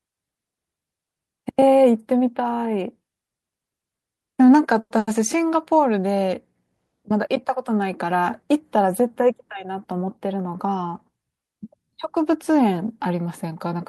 えー、行ってみたい。でもなんか私、シンガポールでまだ行ったことないから、行ったら絶対行きたいなと思ってるのが、植物園ありませんかなんか